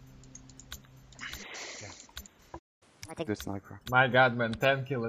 I take the sniper. My god, man, 10 kill